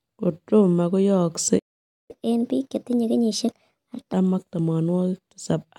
Kordoma koyaaksei eng piik chetinyee kenyisiek artam ak tamanwagik 7